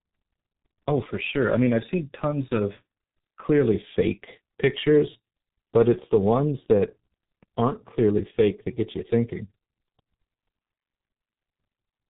Oh, for sure. I mean, I've seen tons of clearly fake pictures, but it's the ones that aren't clearly fake that get you thinking.